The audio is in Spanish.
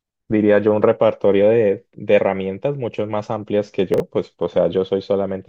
diría yo, un repertorio de, de herramientas mucho más amplias que yo, pues o sea, yo soy solamente